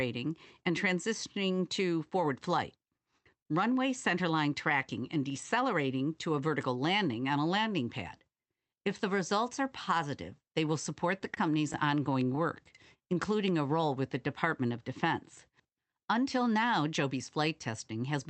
and transitioning to forward flight. Runway centerline tracking and decelerating to a vertical landing on a landing pad. If the results are positive, they will support the company's ongoing work, including a role with the Department of Defense. Until now, Joby's flight testing has